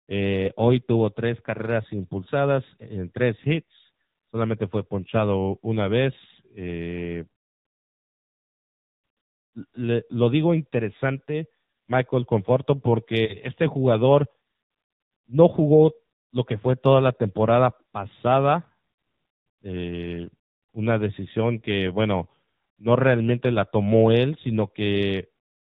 Eh, hoy tuvo tres carreras impulsadas en tres hits. Solamente fue ponchado una vez. Eh lo digo interesante, Michael Conforto, porque este jugador no jugó lo que fue toda la temporada pasada eh, una decisión que, bueno, no realmente la tomó él, sino que